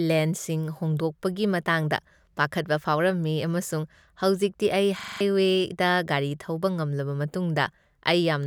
ꯂꯦꯟꯁꯤꯡ ꯍꯣꯡꯗꯣꯛꯄꯒꯤ ꯃꯇꯥꯡꯗ ꯄꯥꯈꯠꯄ ꯐꯥꯎꯔꯝꯃꯤ, ꯑꯃꯁꯨꯡ ꯍꯧꯖꯤꯛꯇꯤ ꯑꯩ ꯍꯥꯏꯋꯦꯗ ꯒꯥꯔꯤ ꯊꯧꯕ ꯉꯝꯂꯕ ꯃꯇꯨꯡꯗ ꯑꯩ ꯌꯥꯝꯅ